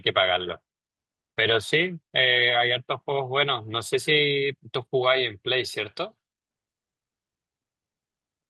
que pagarlo. Pero sí, eh, hay hartos juegos buenos. No sé si tú jugáis en Play, ¿cierto?